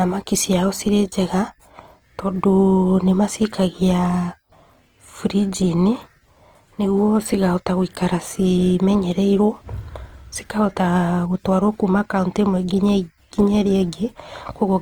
thamaki ciao cirĩ njega, tondũ nĩmacikagia fridge -inĩ, nĩguo cikahota gũikara cimenyereirwo, cikahota gũtwarwo kuuma kaũntĩ ĩmwe nginya ĩrĩa ingĩ, koguo